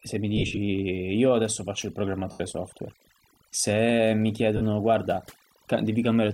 se mi dici, io adesso faccio il programmatore software, se mi chiedono, guarda, ca- devi cambiare